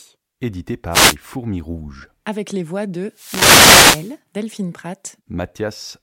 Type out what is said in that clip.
Édité par Les Fourmis Rouges. Avec les voix de Marine Echel, Delphine Pratt, Mathias